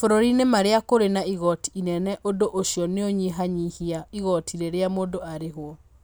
Mabũrũri-inĩ marĩa kũrĩ na igooti inene ũndũ ũcio nĩ ũnyihanyihia igooti rĩrĩa mũndũ arĩhwo.